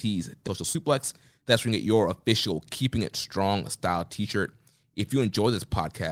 prowrestlingtees.com social suplex. That's where you can get your official Keeping It Strong style t-shirt. If you enjoy this podcast,